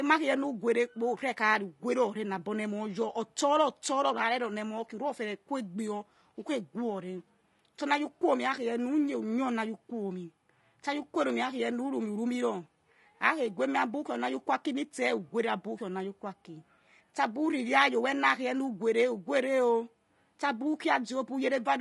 guwere kpo urekhari who gue ore na bi oni emo yori otsoro esoro ra re ri oniemoh khia who ri ofiyre queegbe your uri ofiere guore tse oni ayi ukwuomi rakhe your nu rumi urumi ruor akhe guemie abi ukhie oni ajukhaki nitse who gueror abu khi oni ayi uqui aki tse abi uri ivia tour owena akhe yenu guere who ghere o tse abu khia ze obu yero vare